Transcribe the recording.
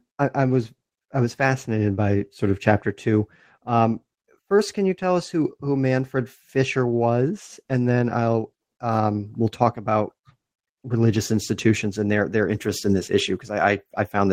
I, I, was I was fascinated by sort of chapter two. Um, first, can you tell us who who Manfred Fischer was, and then I'll um, we'll talk about religious institutions and their their interest in this issue because I, I I found